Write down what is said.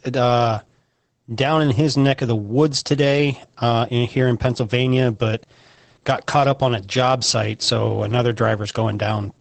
uh, down in his neck of the woods today, uh, in here in Pennsylvania, but got caught up on a job site. So another driver's going down